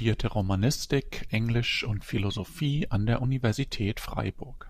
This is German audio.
Romanistik, Englisch und Philosophie an der Universität Freiburg.